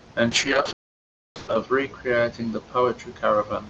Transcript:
and she often of recreating the poetry caravan.